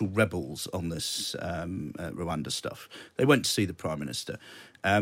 rebels on this um, uh, Rwanda stuff. They went to see the Prime Minister. Um,